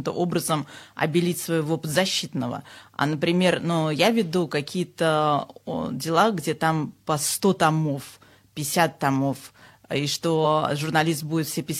образом обелить своего подзащитного. А, например, ну, я веду какие-то дела, где там по 100 томов – 50 томов и что журналист будет все 50